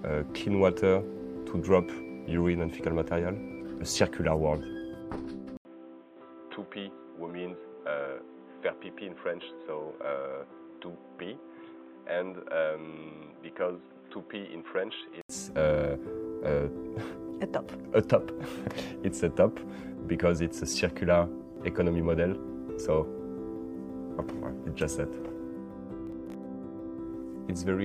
uh, clean water to drop urine and fecal material, a circular world. 2 which means uh, faire pipi in French, so uh, Toopi. And um, because Toopi in French, it's uh, uh, a top. A top. it's a top because it's a circular economy model. So it's just that. It's very